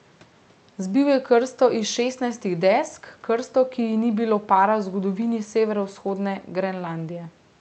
Zbil je krsto iz šestnajstih desk, krsto, ki ji ni bilo para v zgodovini severovzhodne Grenlandije.